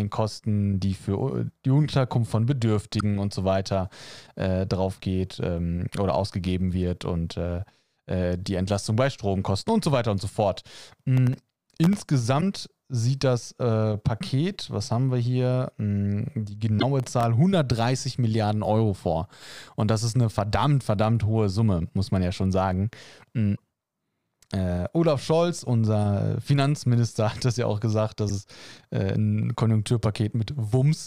den Kosten, die für die Unterkunft von Bedürftigen und so weiter äh, drauf geht ähm, oder ausgegeben wird und äh, äh, die Entlastung bei Stromkosten und so weiter und so fort. Mh, mm, insgesamt sieht das äh, Paket, was haben wir hier, mh, hm, die genaue Zahl 130 Milliarden Euro vor. Und das ist eine verdammt, verdammt hohe Summe, muss man ja schon sagen. Mh, hm, äh, Olaf Scholz, unser Finanzminister, hat das ja auch gesagt, dass es äh, ein Konjunkturpaket mit Wumms